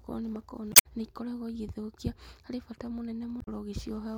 nĩ makoragwo nĩ ikoragwo igĩthũkia. Harĩ bata mũnene gũkorwo ũgĩcioha